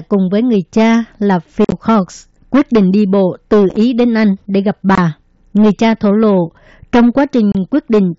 cùng với người cha là Phil Cox quyết định đi bộ từ Ý đến Anh để gặp bà. Người cha thổ lộ, trong quá trình quyết định